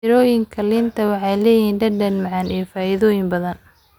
Mirooyinka liinta waxay leeyihiin dhadhan macaan iyo faa'iidooyin badan.